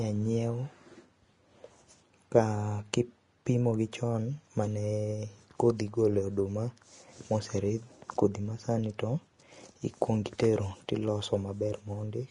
nyiew ka, ka. ipimo gi chon ma kodhi igolo e oduma moseridh, kodhi masani to ikuong itero tiloso maber mondi